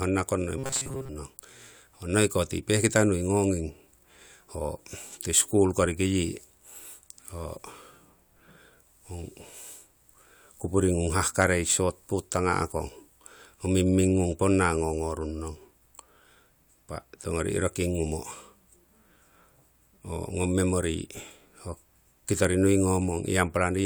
honna konno sihunnong. Noiko tii pehkita nui ngonging ho tii skul kori yii ho ong kupuri ngung hahkarei, ho shot put tanga'kong ho mingming ngung ponna ngo ngo runnong. Impa tiwongori iro kingumo ho ngong memory ho kitori nui ngomong, yangpara no